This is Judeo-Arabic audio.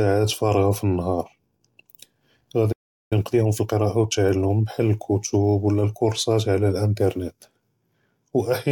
סַעָאת פַּארְגָ'ה פִּנְנַהַאר גַּאדִי נְקַצִ'יהוּם פִּלְקִרְאֵה וְתַעַלֻּם בְּחַאל אֶלְכּתּוּב וְלָא אֶלְקוּרסָאת עַל אַלְאִינְטֶרְנֶט, וְאַחְיַאנָאן